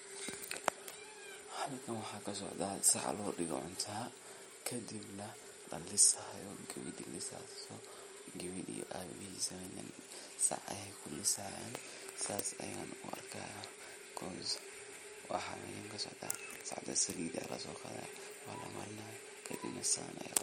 halkan waxaa kasocdaa, waa sac lalisaayo, nin iyo wiilkisa ayaa lisaayo saas ayaan u arkaaya.